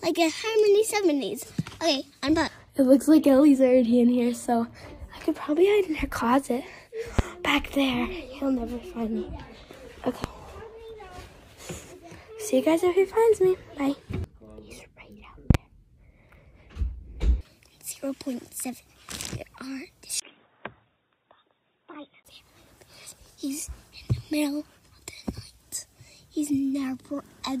like a harmony 70s. Okay, I'm back. It looks like Ellie's already in here, so I could probably hide in her closet. Back there. He'll never find me. Okay. See you guys if he finds me. Bye. He's right there. 0.7. There are the He's middle of the night. He's never ever going